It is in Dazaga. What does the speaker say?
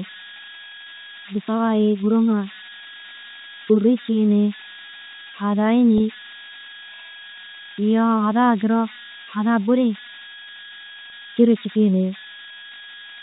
busawu ai Gûro ŋa kûrru cii ni hadayi ni iyoo hadaa duro hadaa buri tîra cikii ni.